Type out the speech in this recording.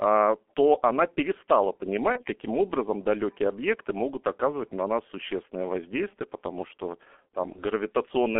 а, то она перестала понимать, каким образом далекие объекты могут оказывать на нас существенное воздействие, потому что там гравитационное